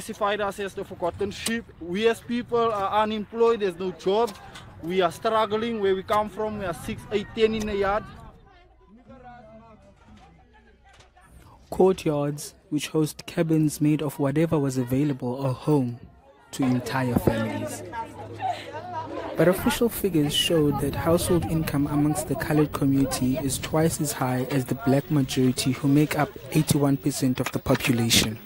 classified us as the forgotten sheep. We as people are unemployed, there's no jobs, we are struggling where we come from. We are 6, 8, 10 in a yard. Courtyards, which host cabins made of whatever was available are home to entire families. But official figures show that household income amongst the colored community is twice as high as the black majority, who make up 81% of the population.